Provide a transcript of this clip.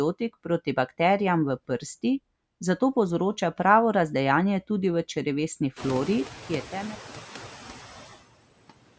antibiotik proti bakterijam v prsti, zato povzroča pravo razdejanje tudi v črevesni flori, ki je temelj imunskega sistema človeka.